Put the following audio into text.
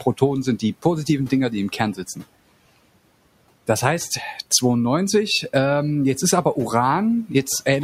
Protonen sind die positiven Dinger, die im Kern sitzen. Das heißt, 92, ähm, jetzt ist aber Uran, jetzt erinnert